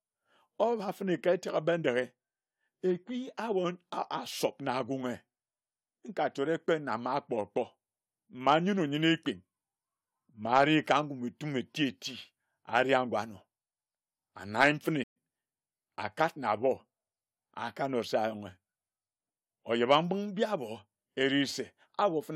oba fene ka etek Bendeghe ekpi abone asop na ahh ayunghe nkachere kpe na ma akpor okpor ma anyine oyine ekpin ma areh ka ngum etum eti eti areha ngor anor ane ayin fene akad na abor akano se ayonghe ojebambinghe mbi abor erese abor fene